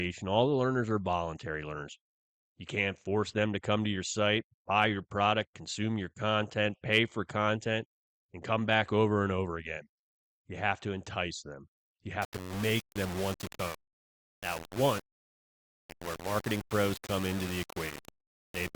all the learners are voluntary learners. You can't force them to come to your site, buy your product, consume your content, pay for content, and come back over and over again. You have to entice them. You have to make them want to come. That want is where marketing pros come into the equation. They've